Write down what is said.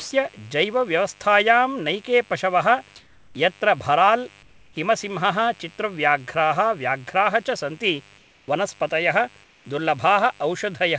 जैवव्यवस्थायां नैके पशवः यत्र भराल्, हिमसिंहः, चित्रव्याघ्राः, व्याघ्राः च सन्ति, वनस्पतयः, दुर्लभाः ओषधयः